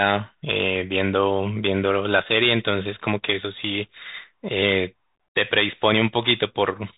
hora eh, viendo, viendo la serie, entonces como que eso sí eh, te predispone un poquito por,